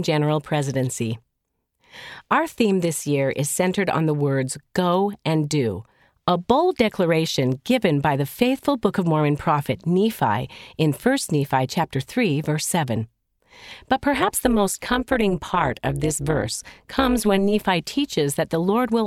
General Presidency. Our theme this year is centered on the words go and do, a bold declaration given by the faithful Book of Mormon prophet Nephi in 1 Nephi chapter 3 verse 7. But perhaps the most comforting part of this verse comes when Nephi teaches that the Lord will